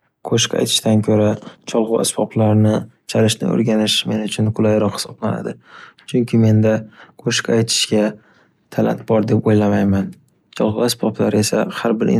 Qo’shiq aytishdan ko’ra cholg’u asboblarni chalishni o’rganish men uchun qulayroq hisoblanadi. Chunki menda qo’shiq aytishga talant bor deb o’ylamayman. Cholg’u asboblari esa har bir